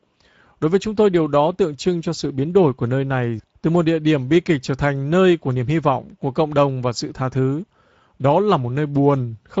Đối với chúng tôi điều đó tượng trưng cho sự biến đổi của nơi này từ một địa điểm bi kịch trở thành nơi của niềm hy vọng, của cộng đồng và sự tha thứ. Đó là một nơi buồn, không